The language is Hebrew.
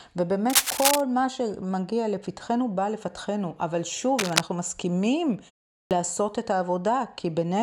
ובאמת כל מה שמגיע לפתחנו בא לפתחנו. אבל שוב, אם אנחנו מסכימים לעשות את העבודה, כי בינינו